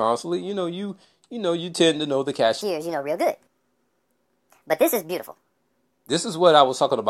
constantly, you know, you, you know, you tend to know the cashiers, you know, real good. But this is beautiful. This is what I was talking